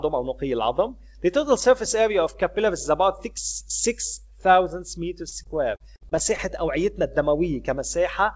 او نقي العظم. The total surface area of capillaries is about 6000 meter square. مساحة أوعيتنا الدموية كمساحة